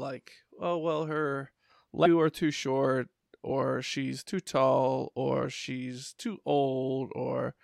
like, oh well, her leku are too short, or she's too tall, or she's too old, or